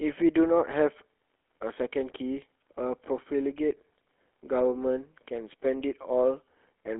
if we do not have a second key a profligate Government can spend it all and